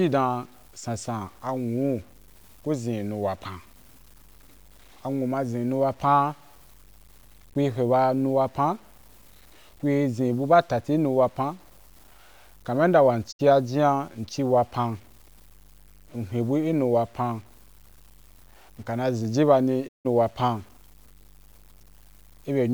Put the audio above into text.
dan sansan a nwu ku zin yi nu wapan, anwu ma zin yi nu wapan kwi hweh ba nu wapan, ku i zin yi bu ba tati i nu wapan kaman yan da wa nci jinya nci wapan, nhwen bu i nu wapan nka na zin ji ba nì nu wapan í be